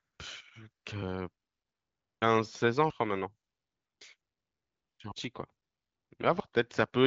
que 15-16 ans, je crois, maintenant. C'est petit, quoi. Mais à voir, peut-être ça peut